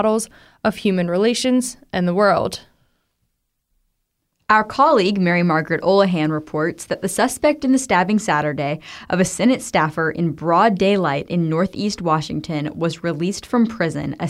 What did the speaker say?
models of human relations and the world." Our colleague Mary Margaret Olohan reports that the suspect in the stabbing Saturday of a Senate staffer in broad daylight in northeast Washington was released from prison a